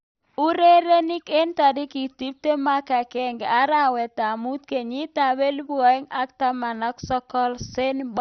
Urerenik eng tarik tiptem agenge arawet ab mut kenyit ab elipu aeng ak taman ak sokol, Sane,